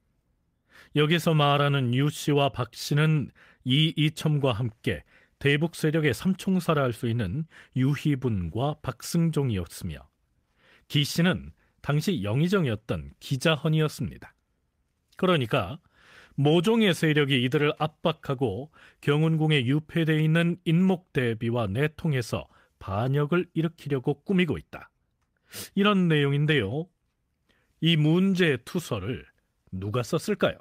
여기서 말하는 유 씨와 박 씨는 이 이첨과 함께 대북 세력의 삼총사라 할 수 있는 유희분과 박승종이었으며 기 씨는 당시 영의정이었던 기자헌이었습니다. 그러니까 모종의 세력이 이들을 압박하고 경운궁에 유폐돼 있는 인목대비와 내통해서 반역을 일으키려고 꾸미고 있다. 이런 내용인데요. 이 문제 의 투서를 누가 썼을까요?